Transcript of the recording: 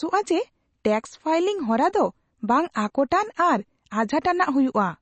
ᱟᱥᱚᱜᱼᱟ ᱡᱮ tax filing ᱦᱚᱨᱟ ᱫᱚ ᱵᱟᱝ ᱟᱠᱚᱴᱟᱱ ᱟᱨ ᱟᱡᱷᱟᱴ ᱟᱱᱟᱜ ᱦᱩᱭᱩᱜᱼᱟ ᱾